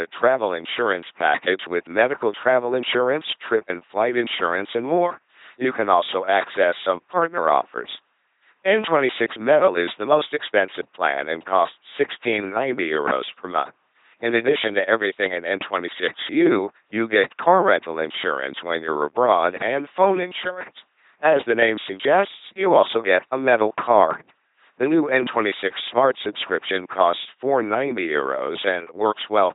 a travel insurance package with medical travel insurance, trip and flight insurance, and more. You can also access some partner offers. N26 Metal is the most expensive plan and costs 16.90 euros 90 per month. In addition to everything in N26U, you get car rental insurance when you're abroad and phone insurance. As the name suggests, you also get a metal card. The new N26 Smart subscription costs 490 euros and works well